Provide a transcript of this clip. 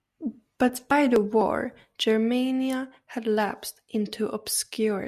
But by the war, "Germania" had lapsed into obscurity.